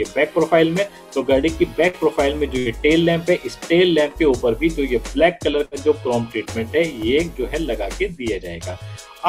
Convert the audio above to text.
back profile में तो गाड़ी की बैक प्रोफाइल में जो ये टेल लैंप है इस टेल लैंप के ऊपर भी जो ये ब्लैक कलर का जो क्रोम ट्रीटमेंट है ये जो है लगा के दिया जाएगा